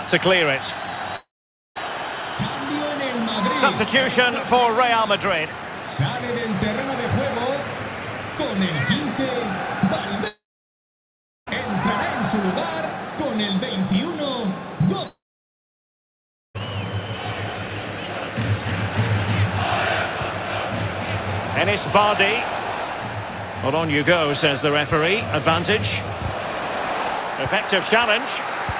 to clear it substitution for Real Madrid. Sale del terreno de juego con el 15, Valverde. Entrará en su lugar con el 21, Gómez. Ennis Bardhi. Well, on you go, says the referee. Advantage. Effective challenge.